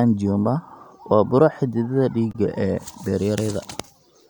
angioma (LCA) waa buro xididdada dhiigga ee beeryarada.